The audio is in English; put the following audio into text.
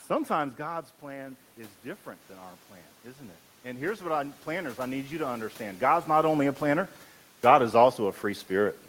sometimes God's plan is different than our plan, isn't it? And here's what I, planners, I need you to understand God's not only a planner, God is also a free spirit.